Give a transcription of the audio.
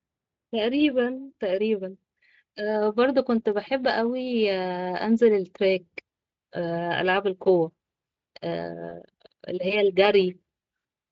تقريبا تقريبا آه برضو كنت بحب قوي آه انزل التراك آه العاب القوة آه اللي هي الجري